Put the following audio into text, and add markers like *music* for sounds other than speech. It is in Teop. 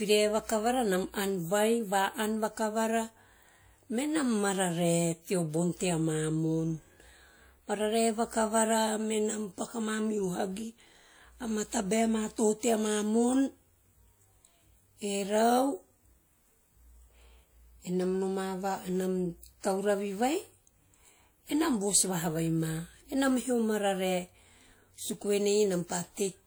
pire vakavara enam ann vai enam ann vakavara mena mararae teo bon tea mamo`on. Mararae vakavara menam paku a mamihu hagi, ama tabae ama tohotea ma mo`on. Erau enam noma vaha, *unintelligible* tauravi vai enam vos vaha vai ma enam he o mararae venei enam pa take